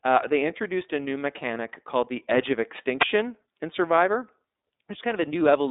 uh, they introduced a new mechanic called the Edge of Extinction in Survivor. It's kind of a new